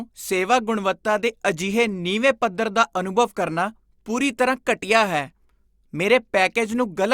ਸੇਵਾ ਗੁਣਵੱਤਾ ਦੇ ਅਜਿਹੇ ਨੀਵੇਂ ਪੱਧਰ ਦਾ ਅਨੁਭਵ ਕਰਨਾ ਪੂਰੀ ਤਰ੍ਹਾਂ ਘਟੀਆ ਹੈ। ਮੇਰੇ ਪੈਕੇਜ ਨੂੰ ਗਲਤ